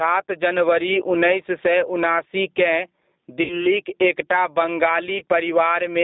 सात जनवरी उन्नैस सए उनासीकेँ, दिल्लीक एकटा बंगाली परिवारमे